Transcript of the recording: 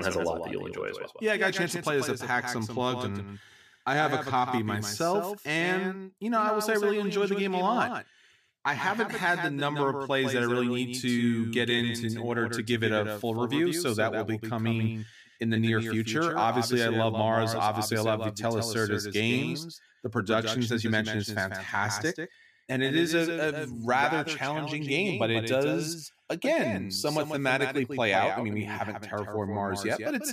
this one has a lot that you'll enjoy as well. Yeah, I got a chance to play this at PAX Unplugged, and I have a copy myself. And, you know, I will say I really enjoy the game a lot. I haven't had the number of plays that I really need to get into in order to give it a full review. So that will be coming in the near future. Obviously, I love Mars. Obviously, I love Vital Lacerda's games. The productions, as you mentioned, is fantastic. And it is a, a rather mm. challenging game, but it does again, somewhat thematically play out. I mean, we haven't terraformed Mars yet, but